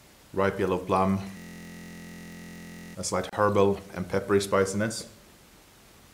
ripe yellow plum, a slight herbal and peppery spiciness.